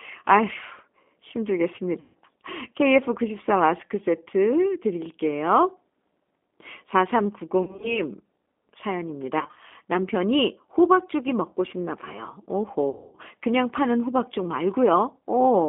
아휴, 힘들겠습니다. KF94 마스크 세트 드릴게요. 4390님 사연입니다. 남편이 호박죽이 먹고 싶나 봐요. 오호. 그냥 파는 호박죽 말고요. 오.